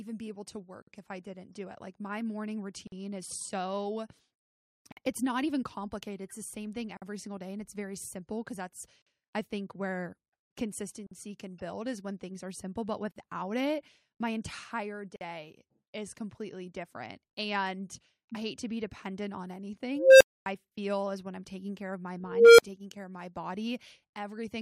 even be able to work if I didn't do it. Like my morning routine is so, it's not even complicated. It's the same thing every single day. And it's very simple because that's, I think, where consistency can build is when things are simple. But without it, my entire day is completely different. And, I hate to be dependent on anything, I feel as when I'm taking care of my taking care of my body, everything